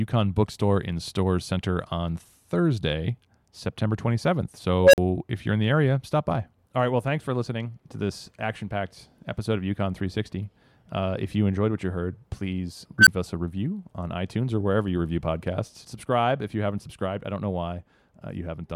UConn Bookstore in Storrs Center on Thursday, September 27th. So if you're in the area, stop by. All right. Well, thanks for listening to this action packed episode of UConn 360. Uh, if you enjoyed what you heard, please leave us a review on iTunes or wherever you review podcasts. Subscribe if you haven't subscribed. I don't know why uh, you haven't